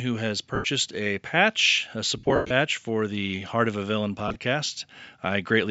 who has purchased a patch, a support patch for the Heart of a Villain podcast. I greatly